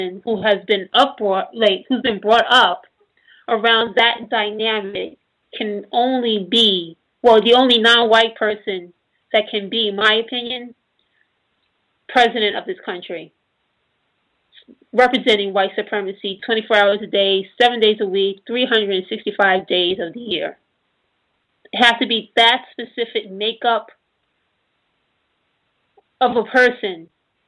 who has been uproar, like who's been brought up around that dynamic can only be well the only non-white person that can be, in my opinion, president of this country representing white supremacy 24 hours a day, seven days a week, 365 days of the year. It has to be that specific makeup of a person